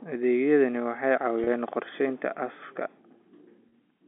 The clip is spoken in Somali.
Adeegyadani waxay caawiyaan qorsheynta aaska.